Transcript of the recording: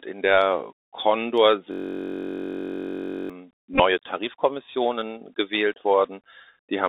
in der Condor sind ähm, neue Tarifkommissionen gewählt worden. Die haben